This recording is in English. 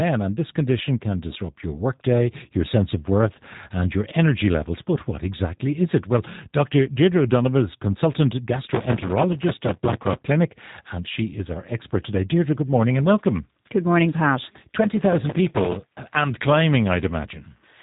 men. And this condition can disrupt your workday, your sense of worth, and your energy levels. But what exactly is it? Well, Dr. Deirdre O'Donovan is consultant gastroenterologist at Blackrock Clinic, and she is our expert today. Deirdre, good morning and welcome. Good morning, Pat. 20,000 people and climbing, I'd imagine.